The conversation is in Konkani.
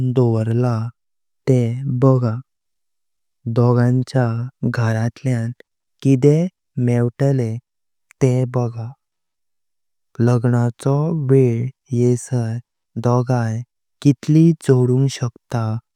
दवोरला ते बगा। दोगांच्या घरातल्यां किदे मेवटाले ते बगा। लग्नाचो वेळ येयसर दोघीं कितली जोडुंग शकतात